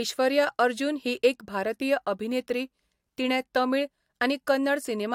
ऐश्वर्या अर्जुन ही एक भारतीय अभिनेत्री, तिणें तमिळ आनी कन्नड सिनेमांनी